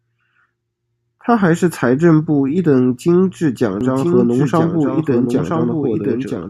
他还是财政部一等金质奖章和农商部一等奖章的获得者。